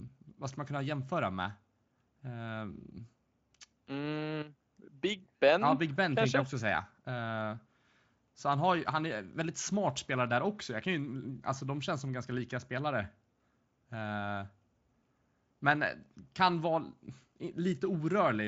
vad ska man kunna jämföra med? Eh, mm, Big Ben? Ja, Big Ben kanske? tänkte jag också säga. Eh, så han, har ju, han är väldigt smart spelare där också. Jag kan ju, alltså de känns som ganska lika spelare. Eh, men kan vara lite orörlig